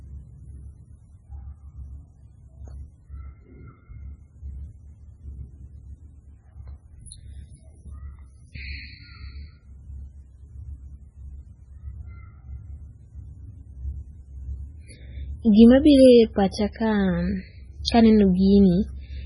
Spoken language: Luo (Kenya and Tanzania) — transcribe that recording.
Gima biro e pacha kaa kaneno gini